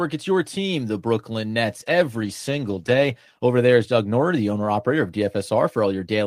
It's your team, the Brooklyn Nets, every single day. Over there is Doug Norrie, the owner operator of DFSR for all your daily